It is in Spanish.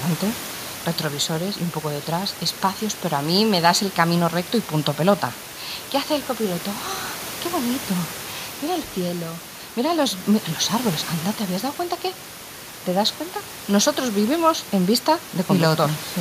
delante, retrovisores y un poco de atrás, espacios, pero a mí me das el camino recto y punto pelota. ¿Qué hace el copiloto? ¡Ah! ¡Qué bonito! Mira el cielo, mira los, los árboles. Anda, ¿te habías dado cuenta que ¿Te das cuenta? Nosotros vivimos en vista de conductor. sí.